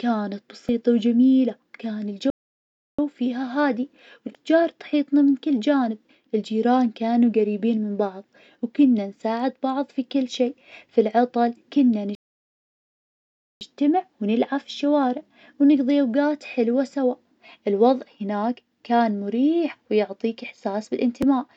كانت بسيطة وجميلة, كان الجو في هادي, والأشجار تحيطنا من كل جانب, الجيران كانوا قريبين من بعض, وكنا نساعد بعض في كل شي, في العطل كنا نجتمع ونلعب في الشوارع ونقضي أوقات حلوة سوا, الوضع هناك كان مريح ويعطيك إحساس بالإنتماء,